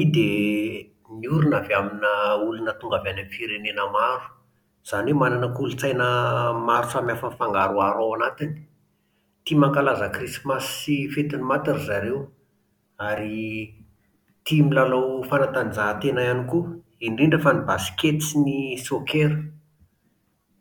dia niorina avy amina olona tonga avy amin'ny firenena maro. Izany hoe manana kolontsaina maro samihafa mifangaroharo ao anatiny. Tia mankalaza krismasy sy fetin'ny maty ry zareo. Ary tia milalao fanatanjahantena ihany koa, indrindra fa ny baskety sy ny soccer.